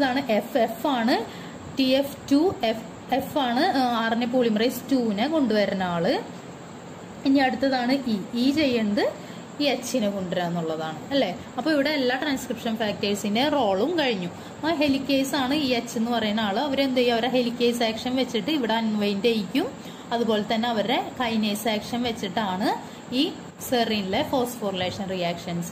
F F ആണ് T F two F F ആണ് ആറിനെ പോളിമറൈസ് ടുവിനെ കൊണ്ടുവരുന്ന ആള് ഇനി അടുത്തതാണ് ഇ e. ഇ e ചെയ്യേണ്ടത് ഈ എച്ചിനെ കൊണ്ടുവരാ എന്നുള്ളതാണ് അല്ലേ അപ്പോൾ ഇവിടെ എല്ലാ ട്രാൻസ്ക്രിപ്ഷൻ ഫാക്ടേഴ്സിന്റെ റോളും കഴിഞ്ഞു ആ ഹെലിക്കേസ് ആണ് ഈ എച്ച് എന്ന് പറയുന്ന ആള് അവരെന്ത് ചെയ്യും അവരെ ഹെലിക്കേസ് ആക്ഷൻ വെച്ചിട്ട് ഇവിടെ അൺവൈൻഡ് ചെയ്യിക്കും അതുപോലെ തന്നെ അവരുടെ കൈനേസ് ആക്ഷൻ വെച്ചിട്ടാണ് ഈ സെറീനിലെ ഫോസ്ഫോറിലേഷൻ റിയാക്ഷൻസ്